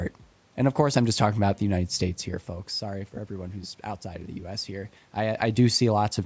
And of course, I'm just talking about the United States here, folks. Sorry for everyone who's outside of the US here. I, I do see lots of